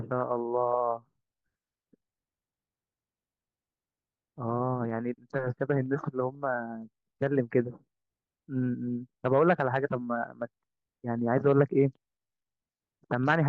شاء الله اه يعني انت شبه الناس اللي هم بتتكلم كده م- م. طب اقول لك على حاجة طب ما ما- يعني عايز اقول لك ايه سمعني